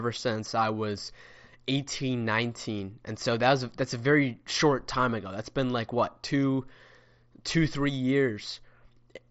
ever since i was 18 19 and so that was that's a very short time ago that's been like what two two three years